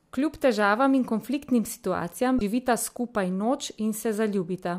Kljub težavam in konfliktnim situacijam preživita skupaj noč in se zaljubita.